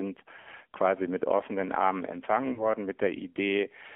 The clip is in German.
sind quasi mit offenen Armen empfangen worden mit der Idee,